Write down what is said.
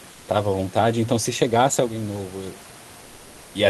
estava à vontade. Então, se chegasse alguém novo, eu- e